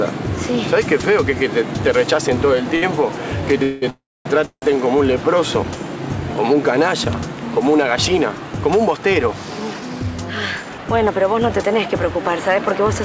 Sí. ¿Sabés qué feo que es que te, te, rechacen todo el tiempo? Que te traten como un leproso, como un canalla, como una gallina, como un bostero. Ah, bueno, pero vos no te tenés que preocupar, ¿sabés? Porque vos sos